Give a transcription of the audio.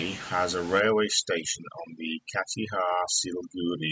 has a railway station on the Katihar-Siliguri